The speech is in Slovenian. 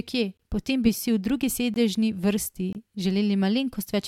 kje, potem bi si v drugi sedežni vrsti želeli malenkost več